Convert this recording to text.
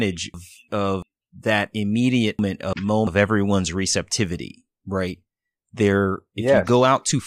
of that immediate moment of everyone's receptivity, right? There, if yes. you go out too